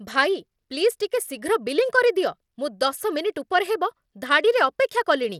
ଭାଇ, ପ୍ଲିଜ୍ ଟିକେ ଶୀଘ୍ର ବିଲିଂ କରିଦିଅ! ମୁଁ ଦଶ ମିନିଟ୍ ଉପରେ ହେବ ଧାଡ଼ିରେ ଅପେକ୍ଷା କଲିଣି ।